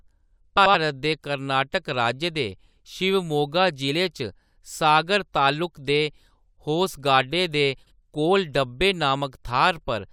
भारत दे कर्नाटक राज्य दे शिवमोगा जिले च सागर तालुक दे होसगाडे दे कोल डब्बे नामक थाह्‌‌‌र पर